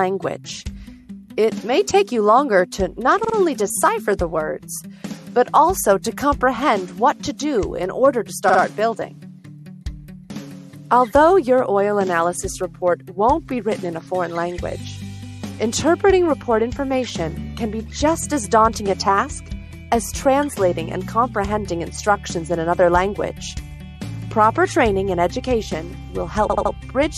language. It may take you longer to not only decipher the words, but also to comprehend what to do in order to start building. Although your oil analysis report won't be written in a foreign language, Interpreting report information can be just as daunting a task as translating and comprehending instructions in another language. Proper training and education will help bridge